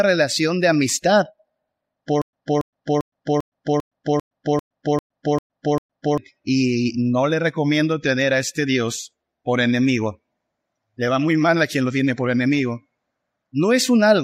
relación de amistad porque y no le recomiendo tener a este Dios por enemigo. Le va muy mal a quien lo tiene por enemigo. No es un algo,